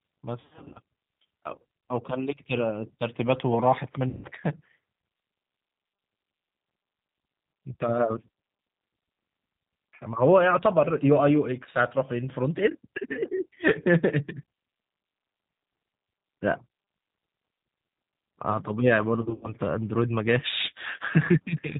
مثلا او أو كان ليك تر- ترتيبات وراحت منك انت ما هو يعتبر يو اي يو اكس هتروح فين فرونت اند لا آه طبيعي برضو ما انت اندرويد ما جاش